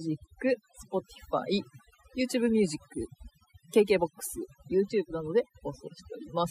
Music、Spotify、YouTube Music、KKBOX、YouTube などで放送しておりま